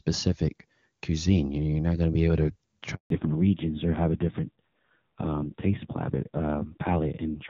specific cuisine. You're not going to be able to try different regions or have a different um, taste palette, um, palette and